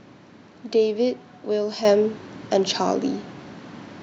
David Wilhelm and Charlie